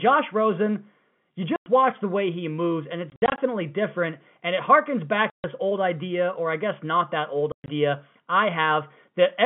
Josh Rosen, you just watch the way he moves, and it's definitely different. And it harkens back this old idea, or I guess not that old idea I have, that